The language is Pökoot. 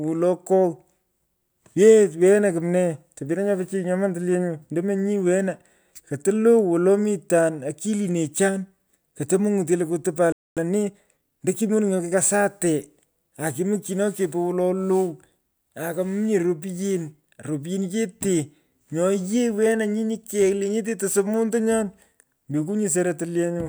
walo kogh yeech wenu kumnee topeno nyo pichiy nyoman tilyenyu. Ndomoi nyi wena koto lou wolo mitan akilinecha koto munyutenyee lo ketopan lonee. ondoki ki munung nyoki kusute aki muchino kopey wolo lou aka muminye ropyen. ropyeni chote. nyo yee wena nyi nyu kegh lenyete to sop montonyan. Ayokuny soro tuliyenyuu.